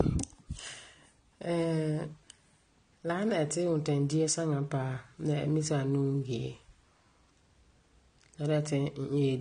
la san dɛna ti wuntɛɛnsuŋa saŋa n paɛ di'a mita anuu n gee. Ti la dɛna n ee